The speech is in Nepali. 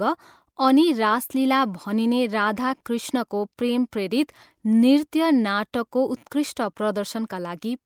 अनि रासलिला भनिने राधा कृष्णको प्रेम प्रेरित नृत्य नाटकको उत्कृष्ट प्रदर्शनका लागि